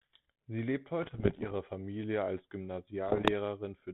Sie lebt heute mit ihrer Familie als Gymnasiallehrerin für